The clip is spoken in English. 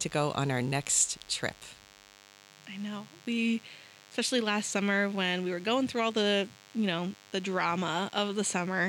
to go on our next trip. I know. We, especially last summer when we were going through all the, you know, the drama of the summer,